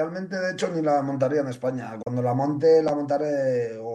realmente de hecho ni la montaría en España. Cuando la monte, la montaré